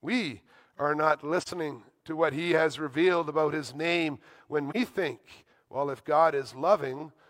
We are not listening to what he has revealed about his name when we think, well, if God is loving,